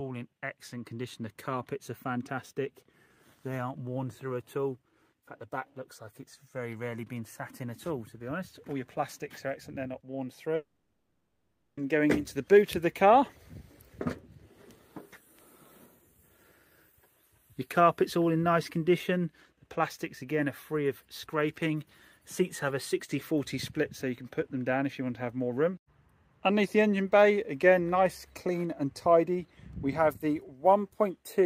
all in excellent condition. The carpets are fantastic. They aren't worn through at all. In fact, the back looks like it's very rarely been sat in at all, to be honest. All your plastics are excellent. They're not worn through. then going into the boot of the car, Your carpet's all in nice condition. The plastics again are free of scraping. Seats have a 60-40 split so you can put them down if you want to have more room. Underneath the engine bay, again, nice, clean and tidy. We have the 1.2